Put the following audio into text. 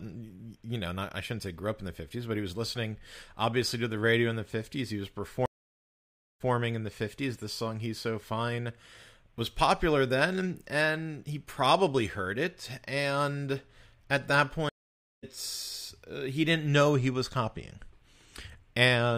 you know, not, I shouldn't say grew up in the 50s, but he was listening obviously to the radio in the 50s. He was performing in the 50s. This song, He's So Fine, was popular then, and he probably heard it. And at that point, it's uh, he didn't know he was copying. And